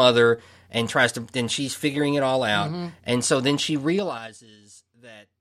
mother and tries to then she's figuring it all out. Mm-hmm. And so then she realizes that